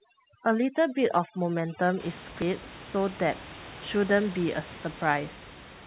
a little bit of momentum is creeping market so that shouldn't be a surprise